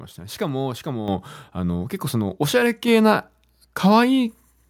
ましたね。しかも、しかも、あの、結構その、おしゃれ系な、可愛い